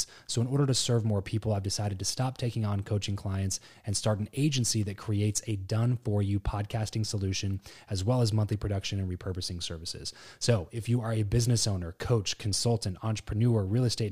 So, in order to serve more people, I've decided to stop taking on coaching clients and start an agency that creates a done for you podcasting solution, as well as monthly production and repurposing services. So, if you are a business owner, coach, consultant, entrepreneur, real estate